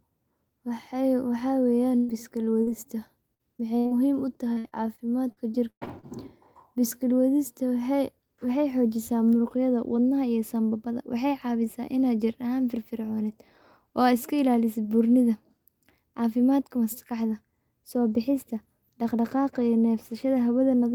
waxaa weeyaan biskili wadista. Waxaay muhiim utahay caafimaadka jirka. Biskili wadista waxaay xoojisaa muruqyada, wadnaha iyo sanbabada. Waxaay caawisaa inaay jir ahaan inaad firfircoonid oo aad iska ilaalisid burnida, caafimaadka maskaxda, soobixista, daqdaqaaqa iyo neefsashada hawada